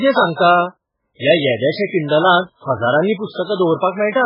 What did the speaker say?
सांगता? ह्या येद्याशा किंडलांत हज्जारांनी पुस्तकां दवरपाक मेळटात?